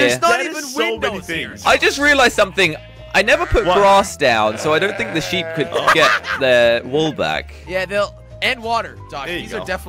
There's not that even so windows here. I just realized something. I never put what? grass down, so I don't think the sheep could get their wool back. Yeah, they'll and water, Doc. These are definitely